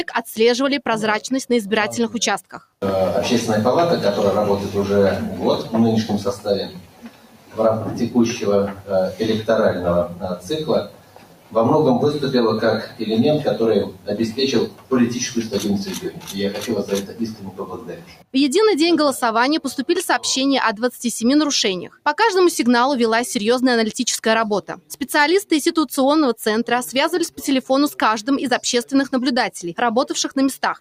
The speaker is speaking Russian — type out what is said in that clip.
отслеживали прозрачность на избирательных участках. Э, общественная палата, которая работает уже год в нынешнем составе, в рамках текущего э, электорального э, цикла во многом выступила как элемент, который обеспечил политическую стабильность региона. И я хочу вас за это искренне поблагодарить. В единый день голосования поступили сообщения о 27 нарушениях. По каждому сигналу велась серьезная аналитическая работа. Специалисты институционного центра связывались по телефону с каждым из общественных наблюдателей, работавших на местах,